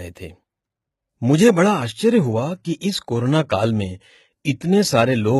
रहे थे मुझे बड़ा आश्चर्य हुआ कि इस कोरोना काल में इतने सारे लोग